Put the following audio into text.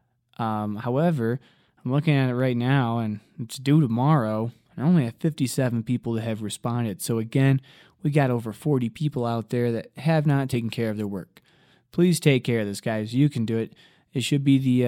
Um, however, I'm looking at it right now and it's due tomorrow. And I only have 57 people that have responded. So, again, we got over 40 people out there that have not taken care of their work. Please take care of this, guys. You can do it. It should be the